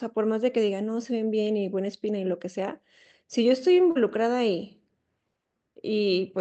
sea, por más de que digan, no, se ven bien y buena espina y lo que sea, si yo estoy involucrada ahí, y